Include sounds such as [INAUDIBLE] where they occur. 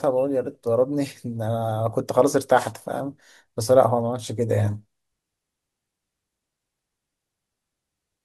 بقول يا ريت ضربني [LAUGHS] ان انا كنت خلاص ارتحت فاهم بس لا هو ما عملش كده يعني